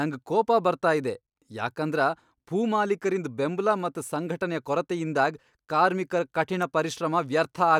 ನಂಗ್ ಕೋಪ ಬರ್ತಾ ಇದೆ ಯಾಕಂದರ ಭೂಮಾಲೀಕರಿಂದ್ ಬೆಂಬ್ಲ ಮತ್ ಸಂಘಟನೆಯ ಕೊರತೆಯಿಂದಾಗ್ ಕಾರ್ಮಿಕರ ಕಠಿಣ ಪರಿಶ್ರಮ ವ್ಯರ್ಥ